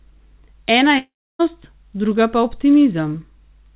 Ena vestnost druga pa optimizem.